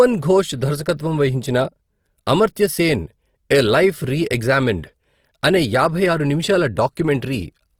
ఘోష్ దర్శకత్వం వహించిన 'Amartya Sen a life reexamined' అనే యాభై ఆరు నిమిషాల డాక్యుమెంటరీ